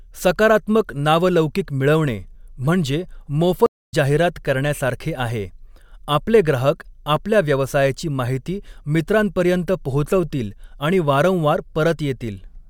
सकारात्मक नावलौकिक मिळवणे म्हणजे मोफत जाहिरात करण्यासारखे आहे, आपले ग्राहक आपल्या व्यवसायाची माहिती मित्रांपर्यंत पोहोचवतील आणि वारंवार परत येतील.